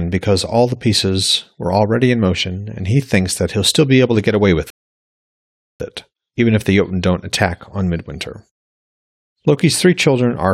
because all the pieces were already in motion, and he thinks that he'll still be able to get away with it, even if the Jotunn don't attack on Midwinter. Loki's three children are